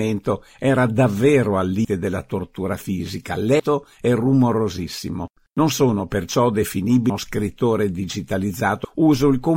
era davvero al limite della tortura fisica, lento e rumorosissimo. Non sono perciò definibile uno scrittore digitalizzato, uso il